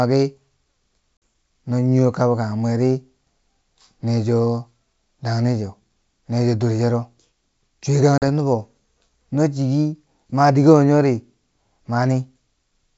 ki no niwo kab kanghe mweri, necho dang ne cheu, necho durcero, chwyekangde nubo no chiki ma dikewo nyori, mani.